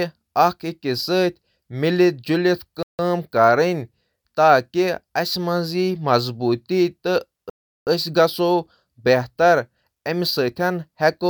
اکھ أکِس سۭتۍ کٲم کرٕنۍ یُس طاقت تہٕ مضبوٗط بناوان تہٕ مصنوعی ذہانتس سۭتۍ